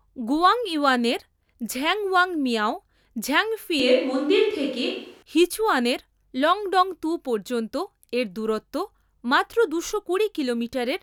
গুয়াংইউয়ানের ঝ্যাংওয়াং মিয়াও ঝাংফেইয়ের মন্দির থেকে হিচুয়ানের লংডংতু পর্যন্ত এর দূরত্ব মাত্র দুশো কুড়ি কিলোমিটারের